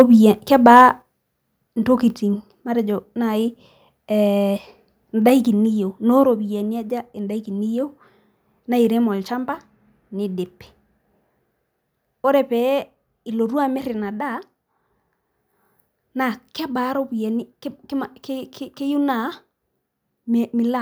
iropiyiani kebaa ntokitin matejo naaji idaikin niyieu, inooropiyiani aja idaikini niyieu nairem olchampa nidip. ore pee ilotu amir Ina daa naa kebaa. Iropiyiani.na Milo